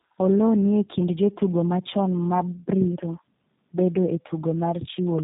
Oloo ni e kind jotugo machon mabriro bedo e tugo mar chiwo